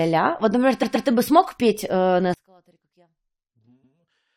ля-ля-ля. Вот, например, ты бы смог петь э, на эскалаторе, как я? Да,